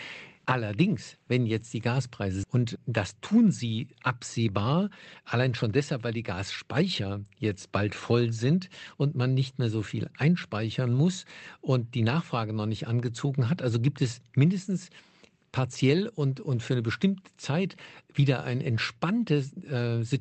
Allerdings, wenn jetzt die Gaspreise und das tun sie absehbar, allein schon deshalb, weil die Gasspeicher jetzt bald voll sind und man nicht mehr so viel einspeichern muss und die Nachfrage noch nicht angezogen hat, also gibt es mindestens partiell und, und für eine bestimmte Zeit wieder eine entspannte äh,